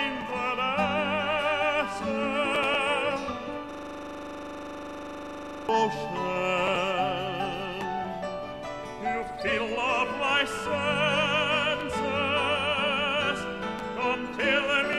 in the night. you fill up my senses. Come me